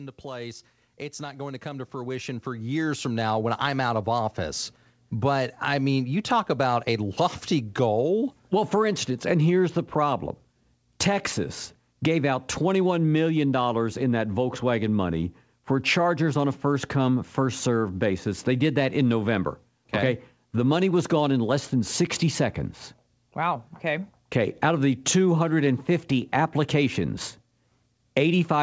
into place. It's not going to come to fruition for years from now when I'm out of office. But I mean, you talk about a lofty goal. Well, for instance, and here's the problem Texas gave out $21 million in that Volkswagen money for chargers on a first come, first served basis. They did that in November. Okay. okay. The money was gone in less than 60 seconds. Wow. Okay. Okay. Out of the 250 applications,